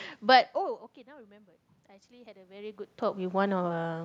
but oh okay now I remembered I actually had a very good talk with one of uh